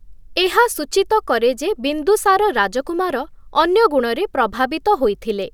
ଏହା ସୂଚିତ କରେ ଯେ, ବିନ୍ଦୁସାର ରାଜକୁମାର ଅନ୍ୟ ଗୁଣରେ ପ୍ରଭାବିତ ହୋଇଥିଲେ